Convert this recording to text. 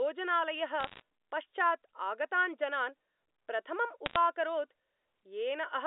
भोजनालयः पश्चात् आगतान् जनान् प्रथमम् उपाकरोत्, येन